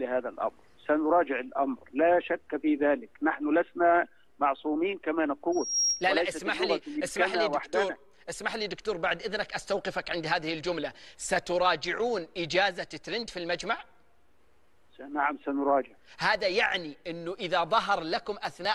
هذا الامر سنراجع الامر لا شك في ذلك نحن لسنا معصومين كما نقول لا لا اسمح لي اسمح لي دكتور وحدنا. اسمح لي دكتور بعد اذنك استوقفك عند هذه الجمله ستراجعون اجازه ترند في المجمع نعم سنراجع هذا يعني أنه إذا ظهر لكم أثناء